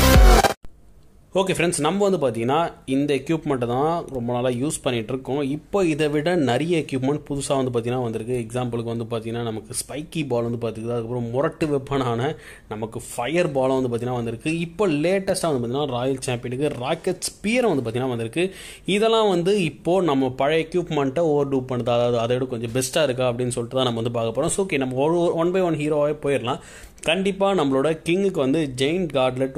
okay friends நம்ம வந்து பார்த்திங்கன்னா இந்த எக்யூப்மெண்ட்டை தான் ரொம்ப நாளாக யூஸ் பண்ணிகிட்ருக்கோம் இப்போ இதை விட நிறைய எக்யூப்மெண்ட் புதுசாக வந்து பார்த்திங்கன்னா வந்திருக்கு எக்ஸாம்பிளுக்கு வந்து பார்த்திங்கன்னா நமக்கு ஸ்பைக்கி பால் வந்து பார்த்துக்குது அதுக்கப்புறம் முரட்டு வெப்பனான நமக்கு ஃபயர் பாலும் வந்து பார்த்திங்கன்னா வந்திருக்கு இப்போ லேட்டஸ்ட்டாக வந்து பார்த்திங்கன்னா ராயல் சாம்பியனுக்கு ராக்கெட் ஸ்பியரும் வந்து பார்த்திங்கன்னா வந்திருக்கு இதெல்லாம் வந்து இப்போது நம்ம பழைய எக்யூப்மெண்ட்டை ஓவர் டூ பண்ணுது அதாவது அதை விட கொஞ்சம் பெஸ்ட்டாக இருக்கா அப்படின்னு சொல்லிட்டு தான் நம்ம வந்து பார்க்க போகிறோம் ஸோ ஓகே நம்ம ஒரு ஒன் பை ஒன் ஹீரோவாகவே போயிடலாம் கண்டிப்பாக நம்மளோட கிங்குக்கு வந்து ஜெயின் கார்ட்லெட்